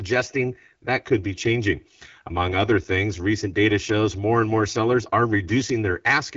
suggesting that could be changing. Among other things, recent data shows more and more sellers are reducing their asking